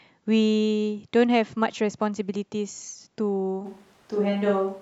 we don't have much responsibilities to to handle